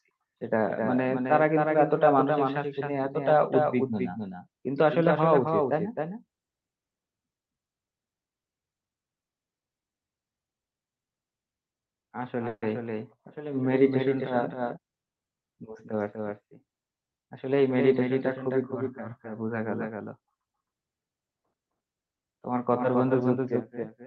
সেটা মানে তারা কিন্তু এতটা মানসিক স্বাস্থ্য নিয়ে এতটা উদ্বিগ্ন না কিন্তু আসলে হওয়া উচিত তাই না আসলে আসলে মেডিটেশনটা বুঝতে পারছি আসলে এই মেডিটেশনটা খুবই দরকার যা বোঝা গেল তোমার কথার বন্ধু যুক্তি আছে